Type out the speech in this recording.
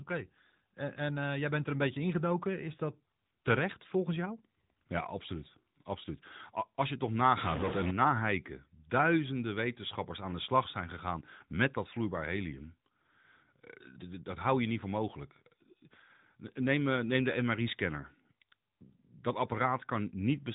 Oké. En, en eh, jij bent er een beetje ingedoken. Is dat terecht volgens jou? Ja, absoluut. absoluut. Als je toch nagaat dat er na Heike duizenden wetenschappers aan de slag zijn gegaan met dat vloeibaar helium. Eh, dat hou je niet voor mogelijk. Neem, eh, neem de MRI-scanner. Dat apparaat kan niet